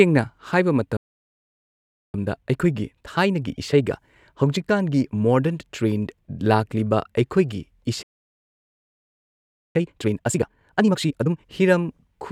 ꯍꯥꯏꯕ ꯃꯇꯝꯗ ꯑꯩꯈꯣꯏꯒꯤ ꯊꯥꯏꯅꯒꯤ ꯏꯁꯩꯒ ꯍꯧꯖꯤꯛꯀꯥꯟꯒꯤ ꯃꯣꯔꯗꯟ ꯇ꯭ꯔꯦꯟꯗ ꯂꯥꯛꯂꯤꯕ ꯑꯩꯈꯣꯏꯒꯤ ꯏꯁꯩꯒꯤ ꯇ꯭ꯔꯦꯟ ꯑꯁꯤꯒ ꯑꯅꯤꯃꯛꯁꯤ ꯑꯗꯨꯝ ꯍꯤꯔꯝ